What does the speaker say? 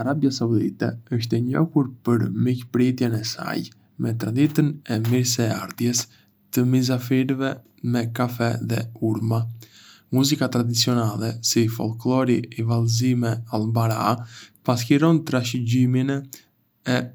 Arabia Saudite është e njohur për mikpritjen e saj, me traditën e mirëseardhjes të mysafirëve me kafe dhe hurma. Muzika tradicionale, si folklori i vallëzimeve al baraa, pasqyron trashëgiminë e